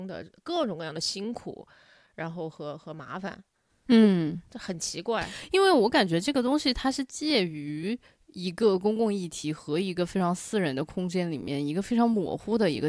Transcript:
的各种各样的辛苦，然后和和麻烦，嗯，这很奇怪，因为我感觉这个东西它是介于。一个公共议题和一个非常私人的空间里面，一个非常模糊的一个